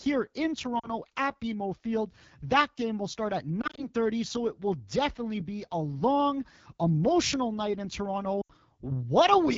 here in Toronto at BMO Field. That game will start at 9:30, so it will definitely be a long, emotional night in Toronto. What a